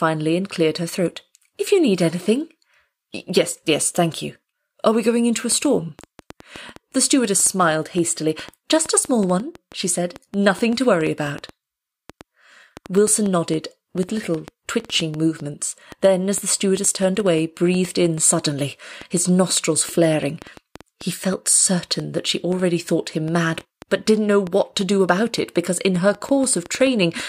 finally and cleared her throat, if you need anything. Yes, yes, thank you. Are we going into a storm? The stewardess smiled hastily. Just a small one, she said. Nothing to worry about. Wilson nodded with little twitching movements. Then, as the stewardess turned away, breathed in suddenly, his nostrils flaring. He felt certain that she already thought him mad, but didn't know what to do about it because in her course of training